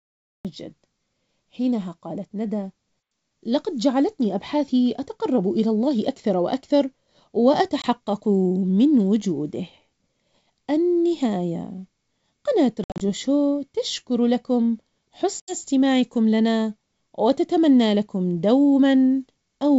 ممجد حينها قالت ندى لقد جعلتني أبحاثي أتقرب إلى الله أكثر وأكثر وأتحقق من وجوده النهاية قناة راجو شو تشكر لكم حسن استماعكم لنا وتتمنى لكم دوما